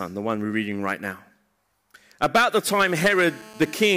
the one we're reading right now. About the time Herod the king